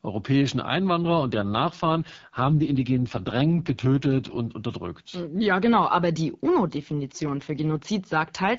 europäischen Einwanderer und deren Nachfahren, haben die Indigenen verdrängt, getötet und unterdrückt. Ja, genau, aber die UNO-Definition für Genozid sagt halt,